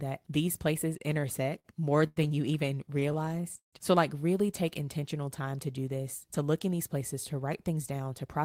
that these places intersect more than you even realized. So, like, really take intentional time to do this, to look in these places, to write things down, to